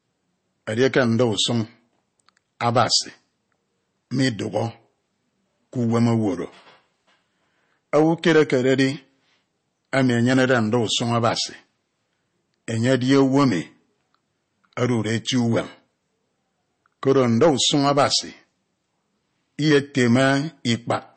edieke nda usuñ Abasi midukhọ k’uwem owu oro owu kied ekededi emi enyenede nda usuñ Abasi enye edi owu emi odude eti uwem koro nda usun Abasi Iyeteme Ikpad